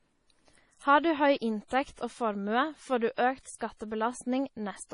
Har du høy inntekt og formue, får du økt skattebelastning neste